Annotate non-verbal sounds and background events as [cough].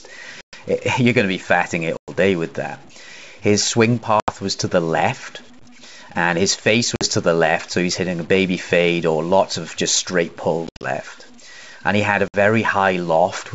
eh, [laughs] you're going to be fatting it day with that. His swing path was to the left, and his face to the left, so he's hitting a baby fade or lots of just straight pulls left and he had a very high loft